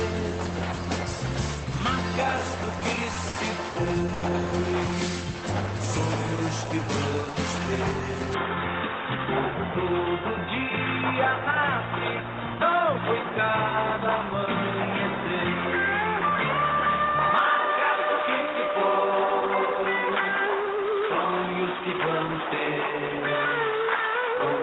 sempre vamos ter. todo dia nasce, novo em cada amanhecer. Marcas do que se foi, sonhos que vamos ter. Como